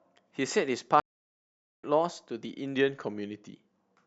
he said his passing loss to the Indian community